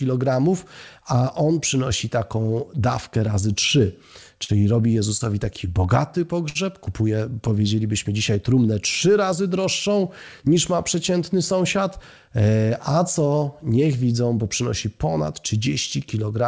kg, a on przynosi taką dawkę razy 3. Czyli robi Jezusowi taki bogaty pogrzeb, kupuje, powiedzielibyśmy dzisiaj, trumnę trzy razy droższą niż ma przeciętny sąsiad, e, a co niech widzą, bo przynosi ponad 30 kg